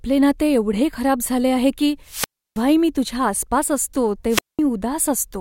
आपले नाते एवढे खराब झाले आहे की जेव्हाही मी तुझ्या आसपास असतो उदास असतो.